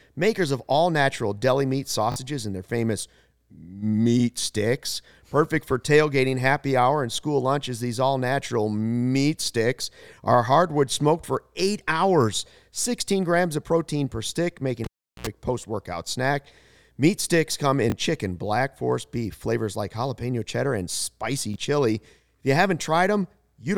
Makers of all natural deli meat sausages and their famous meat sticks. Perfect for tailgating, happy hour, and school lunches. These all natural meat sticks are hardwood smoked for eight hours, 16 grams of protein per stick, making perfect post workout snack. Meat sticks come in chicken, black forest beef, flavors like jalapeno cheddar and spicy chili. If you haven't tried them, you